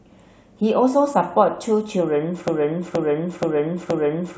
he also support two children from